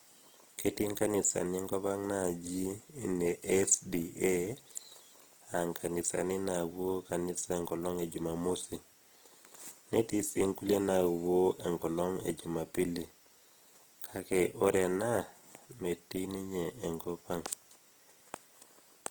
ketii inkanisani enkop ang naji ine SDA ankanisani napuo kanisa enkolong e jumamosi netii sii nkulie napuo enkolong e jumapili kake ore ena metii ninye enkop ang.